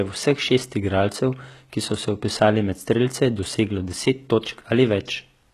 vseh šest igralcev, ki so se vpisali med strelce, doseglo deset točk ali več.